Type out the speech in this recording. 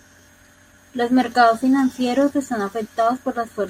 Los mercados financieros están afectados por las